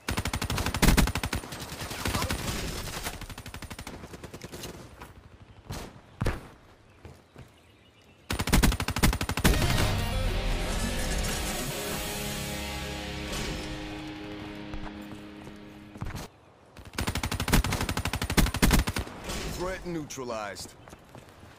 Threat neutralized.